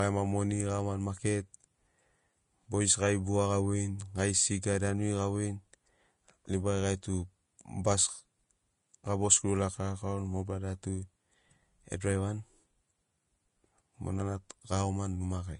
gema moni ga iagomani maket bois gari bua ga voini gari siga danuri ga voini libari gait u basi g abos kru laka lakauni mo brada tu a draivani monana tug a iagomani numa gari